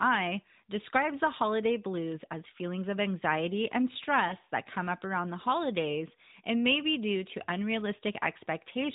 describes the holiday blues as feelings of anxiety and stress that come up around the holidays and may be due to unrealistic expectations